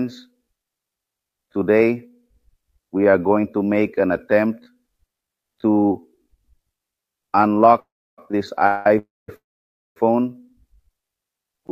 today we are going to make an attempt to unlock this iPhone,